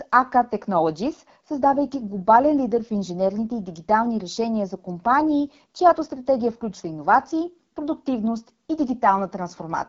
AK Technologies, създавайки глобален лидер в инженерните и дигитални решения за компании, чиято стратегия включва иновации, продуктивност и дигитална трансформация.